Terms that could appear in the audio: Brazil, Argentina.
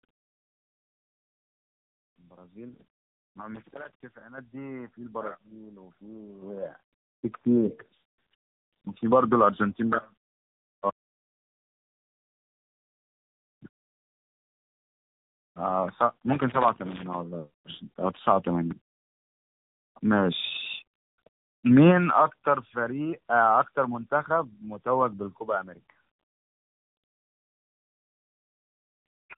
البرازيل مع المشكلة التسعينات دي في البرازيل وفي في كتير وفي برضه الأرجنتين بقى آه س- ممكن 87 ولا 20 أو 89 ماشي مين أكتر فريق آه أكتر منتخب متوج بالكوبا أمريكا